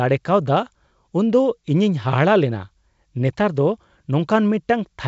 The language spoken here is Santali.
ᱫᱟᱲᱮ ᱠᱟᱣᱫᱟ ᱩᱱᱫᱚ ᱤᱧᱤᱧ ᱦᱟᱦᱟᱲᱟᱜ ᱞᱮᱱᱟ ᱾ᱱᱮᱛᱟᱨ ᱫᱚ ᱱᱚᱝᱠᱟᱱ ᱢᱤᱫᱴᱟᱝ